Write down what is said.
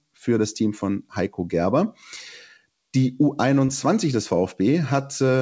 für das Team von Heiko Gerber. Die U21 des VfB hat äh,